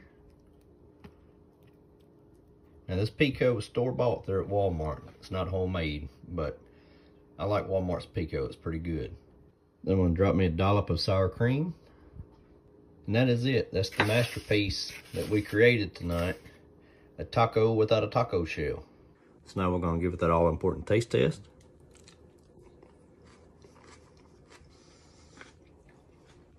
Now this pico was store-bought there at Walmart. It's not homemade, but I like Walmart's pico. It's pretty good. Then I'm gonna drop me a dollop of sour cream. And that is it. That's the masterpiece that we created tonight. A taco without a taco shell. So now we're gonna give it that all-important taste test.